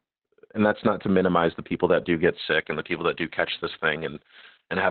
and that's not to minimize the people that do get sick and the people that do catch this thing and and have